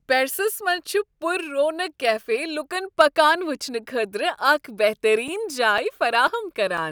پیرسس منٛز چھ پررونق کیفے لوٗکن پکان وٕچھنہٕ خٲطرٕ اکھ بٮ۪ہترین جاۓ فراہم کران۔